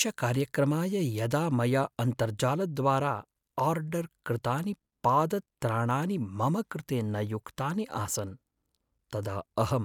विशेषकार्यक्रमाय यदा मया अन्तर्जालद्वारा आर्डर् कृतानि पादत्राणानि मम कृते न युक्तानि आसन् तदा अहं